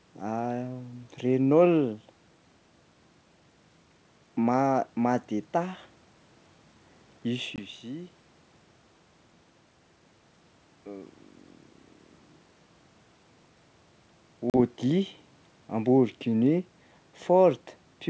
Renault, Ma- Madeta, Isuzu, Audi, Lamborghini, Ford,